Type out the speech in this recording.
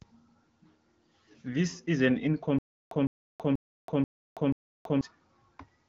This is an incomplete